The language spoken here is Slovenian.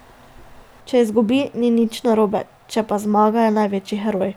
Če izgubi, ni nič narobe, če pa zmaga, je največji heroj.